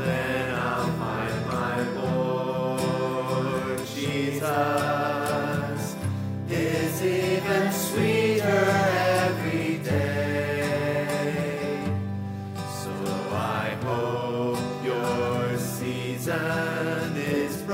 Jesus is even sweeter every day. So I hope your season is